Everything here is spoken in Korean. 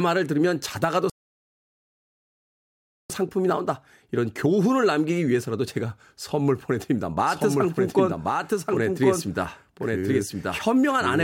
말을 들으면 자다가도 상품이 나온다. 이런 교훈을 남기기 위해서라도 제가 선물 보내드립니다. 마트 상품권 보내드리겠습니다. 그 현명한 아내분에게 꼭 전달해